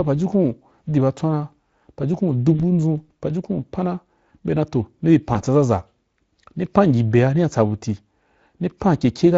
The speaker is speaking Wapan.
pajukun adipa tswana, pajukun dubu ndʒun, pajukun pana be dan toh nibe pan tsaʒaʒa ni pan ngyi bea niya tsa butu, ni pa keke